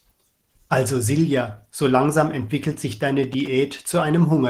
Also Silja, so langsam entwickelt sich deine Diät zu einem